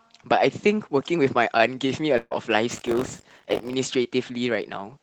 but I think working with my aunt give me a lot of life skills administratively right now